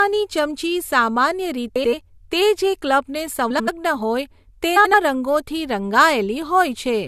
ચમચી સામાન્ય રીતે તે જે ક્લબને સંલગ્ન હોય તેના રંગોથી રંગાયેલી હોય છે.